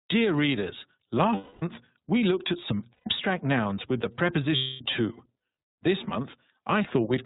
Dear readers, last month we looked at some abstract nouns with the preposition to. This month, I thought we'd